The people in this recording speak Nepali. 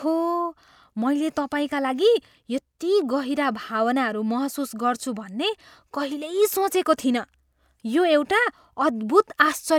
ओहो! मैले तपाईँका लागि यति गहिरा भावनाहरू महसुस गर्छु भन्ने कहिल्यै सोचेको थिइनँ। यो एउटा अद्भुत आश्चर्य